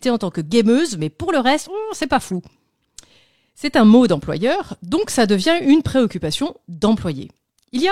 en tant que gameuse, mais pour le reste, c'est pas fou. C'est un mot d'employeur, donc ça devient une préoccupation d'employé. Il y a